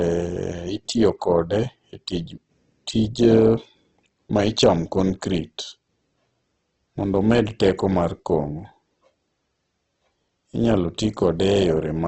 Itiyo kode tij ma icho concrete modo omed teko mar kon. Inyalo ti kode e yore